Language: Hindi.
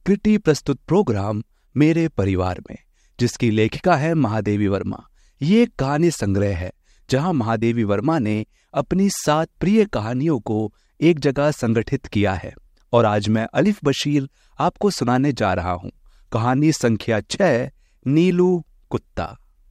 कृति प्रस्तुत प्रोग्राम मेरे परिवार में जिसकी लेखिका है महादेवी वर्मा ये कहानी संग्रह है जहां महादेवी वर्मा ने अपनी सात प्रिय कहानियों को एक जगह संगठित किया है और आज मैं अलिफ बशीर आपको सुनाने जा रहा हूं कहानी संख्या छह नीलू कुत्ता